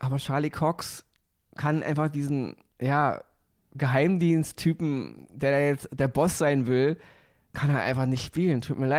Aber Charlie Cox kann einfach diesen, ja, Geheimdienst-Typen, der da jetzt der Boss sein will, kann er einfach nicht spielen. Tut mir leid.